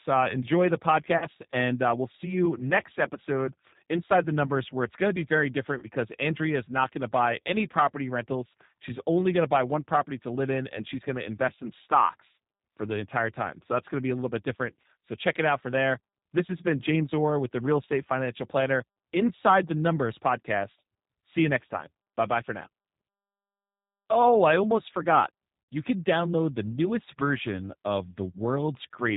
uh, enjoy the podcast and uh, we'll see you next episode inside the numbers where it's going to be very different because andrea is not going to buy any property rentals she's only going to buy one property to live in and she's going to invest in stocks for the entire time. So that's going to be a little bit different. So check it out for there. This has been James Orr with the Real Estate Financial Planner Inside the Numbers podcast. See you next time. Bye bye for now. Oh, I almost forgot. You can download the newest version of the world's